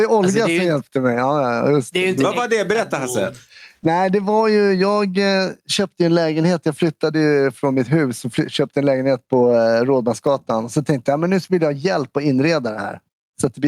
ju Olga alltså, ju... som hjälpte mig. Ja, just det. Det Vad var det? Berätta Hasse. Nej, det var ju... Jag eh, köpte en lägenhet. Jag flyttade från mitt hus och köpte en lägenhet på eh, Rådmansgatan. Så tänkte jag men nu vill jag ha hjälp att inreda det här så att det blir